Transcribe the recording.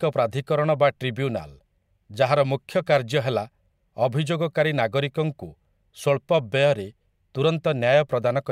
ପ୍ରାଧିକରଣ ବା ଟ୍ରିବ୍ୟୁନାଲ, ଯାହାର ମୁଖ୍ୟ କାର୍ଯ୍ୟ ହେଲା ଅଭିଯୋଗକାରୀ ନାଗରିକଙ୍କୁ ସ୍ୱଳ୍ପ ବ୍ୟୟରେ ତୁରନ୍ତ ନ୍ୟାୟ ପ୍ରଦାନ